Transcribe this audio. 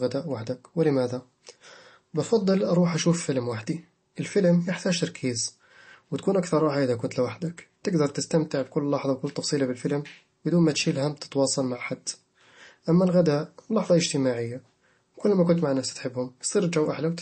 الغداء وحدك؟ ولماذا؟ بفضّل أروح أشوف فيلم وحدي الفيلم يحتاج تركيز، وتكون أكتر راحة إذا كنت لوحدك، تقدر تستمتع بكل لحظة وكل تفصيلة في الفيلم بدون ما تشيل هم تتواصل مع حد اما الغداء، لحظة اجتماعية، وكلما كنت مع ناس تحبهم، يصير الجو أحلى